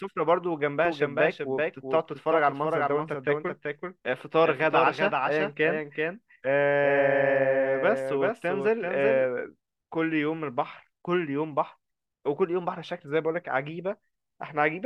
السفرة برضو جنبها شباك وبتقعد تتفرج على المنظر ده وانت بتاكل آه، فطار غدا عشاء ايا كان آه بس وبتنزل آه كل يوم البحر كل يوم بحر وكل يوم بحر شكل زي بقولك عجيبة احنا عجيبة